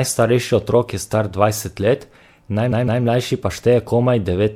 Najstarejši otrok je star dvajset let, najmlajši pa šteje komaj devet